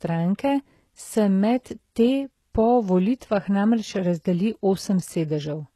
stranke se med te po volitvah namreč razdeli osem sedežev.